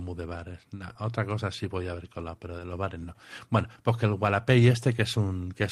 muy de bares. otra cosa sí voy a con la, pero de los bares no. Bueno, pues que el Gualapey este que es un, que es